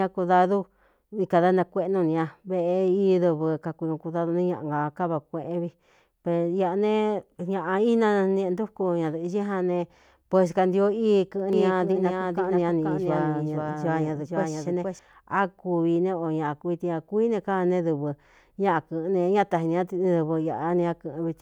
a kudadú vi kāda nakueꞌ nu nī a veꞌe i dɨvɨ kakui ūu kudadu néé ñaꞌa nga kávāa kueꞌén vi iꞌa ne ñāꞌa inanieꞌe ntúku ñadɨ̄ꞌxɨ an ne pues kantio íi kɨꞌɨn ña diꞌna kíkáꞌán ni ñá niꞌiñañaa ñadɨ̄ꞌɨ̄ kuéti xe ne á kuvi ne o ñakuvite ñākuí ne ka né dɨvɨ ñaꞌa kɨ̄ꞌɨne ñataxi n ñá dɨvɨ iꞌa ne á kɨ̄ꞌɨn vite